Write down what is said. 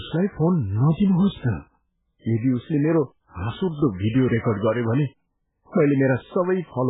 उसलाई फोन नदिनुहोस् न । यदि उसले मेरो हाँसउठ्दो भिडियो रेकर्ड गऱ्यो भने, मैले मेरा सबै